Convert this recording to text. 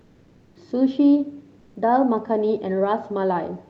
Sushi Dal Makhani and Ras Malai